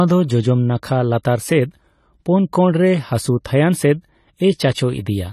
ᱫᱚ ᱡᱚᱡᱚᱢ ᱱᱟᱠᱷᱟ ᱞᱟᱛᱟᱨ ᱥᱮᱫ ᱯᱳᱱ ᱠᱚᱬᱨᱮ ᱦᱟᱥᱩ ᱛᱷᱟᱹᱭᱟᱱ ᱥᱮᱫᱼᱮ ᱪᱟᱪᱳ ᱤᱫᱤᱭᱟ